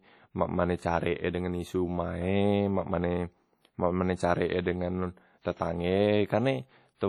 mak mane carek e dengan isi umah e, mak mane mak mane carek e dengan tetangge, karne